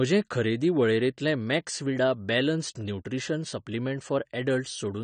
म्हजे खरेदी वळेरेंतलें Maxvida balanced nutrition supplement for adults सोडून